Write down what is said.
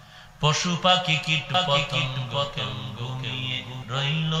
পশু পাখি কীট পতঙ্গ কেউ ঘুমিয়ে রইল